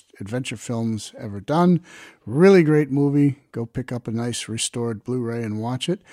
adventure films ever done. Really great movie. Go pick up a nice restored Blu ray and watch it.